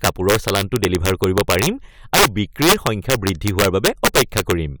কাপোৰৰ চালানটো ডেলিভাৰ কৰিব পাৰিম আৰু বিক্ৰীৰ সংখ্যা বৃদ্ধি হোৱাৰ বাবে অপেক্ষা কৰিম।